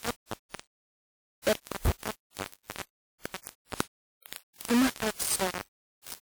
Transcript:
aad u fara badhan oo darka gududhka iyo cagarka kala qawo. Horumarka waxbarashada